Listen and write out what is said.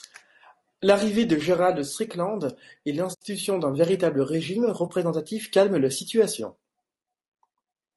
L'arrivée de Gerald Strickland et l'institution d'un véritable régime représentatif calment la situation.